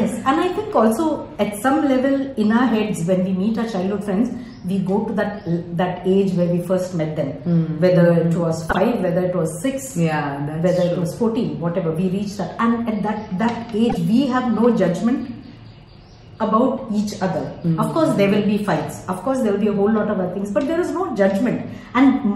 Yes, and I think also at some level in our heads, when we meet our childhood friends, we go to that that age where we first met them. Mm. Whether it was five, whether it was six, yeah, whether true. it was fourteen, whatever, we reach that. And at that that age, we have no judgment about each other. Mm. Of course, there will be fights. Of course, there will be a whole lot of other things, but there is no judgment. And